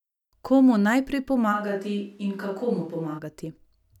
Komu najprej pomagati in kako mu pomagati?